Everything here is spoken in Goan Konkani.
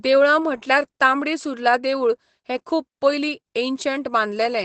देवळां म्हटल्यार तांबडी सुर्ला देवूळ हें खूब पयलीं एन्शंट बांदलेलें.